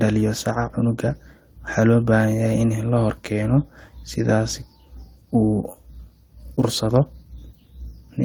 dhaliyo saca cunuga ,waxaa loo baahan yahay ini la hor keeno ,sidaasi uu ursado,